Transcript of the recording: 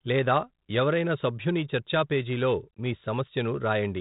లేదా ఎవరైనా సభ్యుని చర్చాపేజీలో మీ సమస్యను రాయండి.